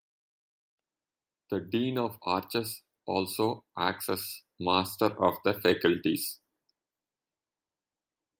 The Dean of Arches also acts as Master of the Faculties.